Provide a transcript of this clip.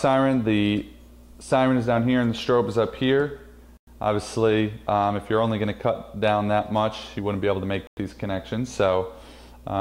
siren, the siren is down here and the strobe is up here, obviously, um, if you're only going to cut down that much, you wouldn't be able to make these connections. So,